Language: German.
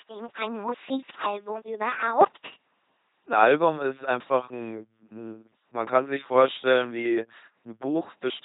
denn ein Musikalbum überhaupt? Ein Album ist einfach ein, man kann sich vorstellen, wie ein Buch besteht